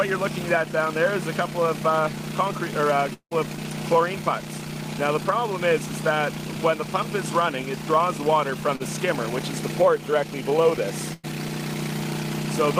what you're looking at down there is a couple of uh, concrete or uh, a couple of chlorine pucks. Now the problem is, is that when the pump is running, it draws water from the skimmer, which is the port directly below this. So